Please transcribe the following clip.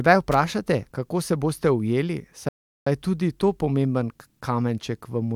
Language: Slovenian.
kdaj vprašate, kako se boste ujeli, saj je tudi to pomemben kamenček v